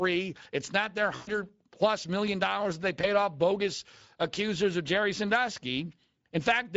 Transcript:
Freeh. It's not their hundred plus million dollars that they paid off bogus accusers of Jerry Sandusky. In fact,